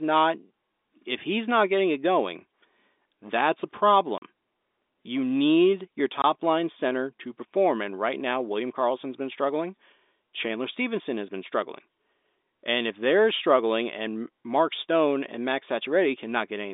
not if he's not getting it going, that's a problem. You need your top line center to perform. And right now, William Karlsson's been struggling. Chandler Stephenson has been struggling. And if they're struggling and Mark Stone and Max Pacioretty cannot get